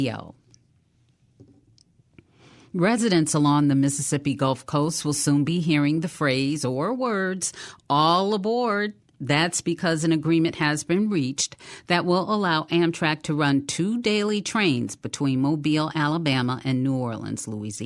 Radio. Residents along the Mississippi Gulf Coast will soon be hearing the phrase or words, all aboard. That's because an agreement has been reached that will allow Amtrak to run two daily trains between Mobile, Alabama, and New Orleans, Louisiana,